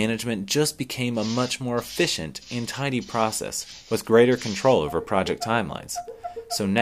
management just became a much more efficient and tidy process with greater control over project timelines. So